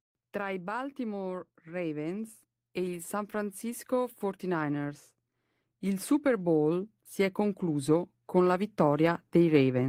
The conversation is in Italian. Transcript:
tra i Baltimore Ravens e il San Francisco 49ers. Il Super Bowl si è concluso con la vittoria dei Ravens.